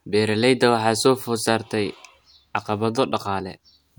Beeralayda waxaa soo food saartay caqabado dhaqaale.